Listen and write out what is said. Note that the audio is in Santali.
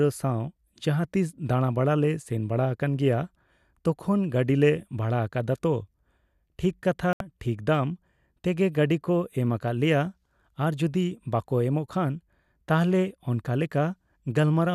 ᱥᱟᱣ ᱡᱟᱦᱟᱸᱛᱤᱥ ᱫᱟᱬᱟ ᱵᱟᱲᱟᱭ ᱞᱮ ᱥᱮᱱ ᱵᱟᱲᱟᱣ ᱟᱠᱟᱱ ᱜᱮᱭᱟ ᱛᱚᱠᱷᱚᱱ ᱜᱟᱹᱰᱤ ᱞᱮ ᱵᱷᱟᱲᱟ ᱟᱠᱟᱫᱟ ᱛᱚ ᱴᱷᱤᱠ ᱠᱟᱛᱷᱟ ᱴᱷᱤᱠ ᱫᱟᱢ ᱛᱮᱜᱮ ᱜᱟᱹᱰᱤ ᱠᱚ ᱮᱢ ᱟᱠᱟᱫ ᱞᱮᱭᱟ᱾ ᱟᱨ ᱡᱩᱫᱤ ᱵᱟᱠᱚ ᱮᱢᱚᱜ ᱠᱷᱟᱱ ᱛᱟᱦᱞᱮ ᱚᱱᱠᱟᱞᱮᱠᱟ ᱜᱟᱞᱢᱟᱨᱟᱣ